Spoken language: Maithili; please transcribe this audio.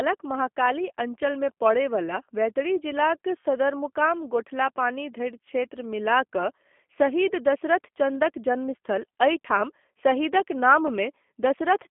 महाकाली अञ्चलमे पड़य बला बैतडी जिलाक सदरमुकाम गोठलापानी धरि क्षेत्र मिला कऽ शहीद दशरथ चन्दक जन्मस्थल एहि ठाम सहीदक नाममे दसरथचन्द